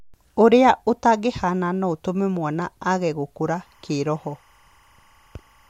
Ũrĩa ũtangĩhaana no ũtũme mwana age gũkũra kĩĩroho